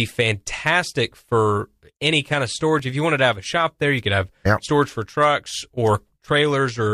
fantastic for any kind of storage. If you wanted to have a shop there, you could have yep. storage for trucks or trailers or